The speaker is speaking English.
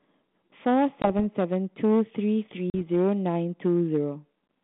four seven seven two three three zero nine two zero